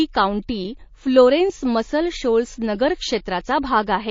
ही county Florence Muscle Shoals नगरक्षेत्राचा भाग